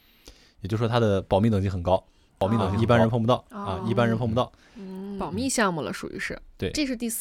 也就是说，它的保密等级很高啊，一般人碰不到。嗯嗯。保密项目了，属于是对。这是第四